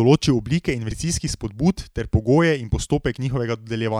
določil oblike investicijskih spodbud ter pogoje in postopek njihovega dodeljevanja.